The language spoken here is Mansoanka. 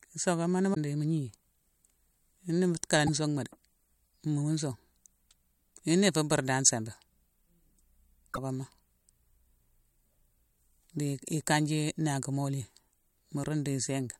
Isokama ni rundu yi mu gni, yune mu kalani nsunghma dé, mumu nsungh. Yuna ifu bur dan simbama. Isokama, di ikanji é- nakumoli yan, mu rundu yi séingane.